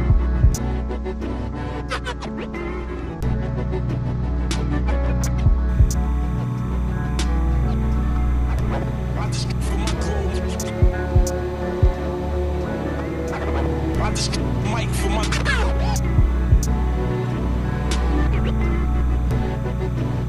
this mic for my.